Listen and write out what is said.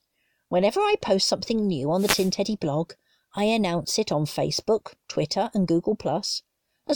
Whenever I post something new on the Tin Teddy blog, I announce it on Facebook, Twitter, and Google, as